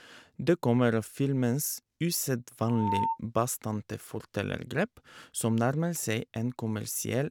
Det kommer av filmens usedvanlig bastante fortellergrep, som nærmer seg en kommersiell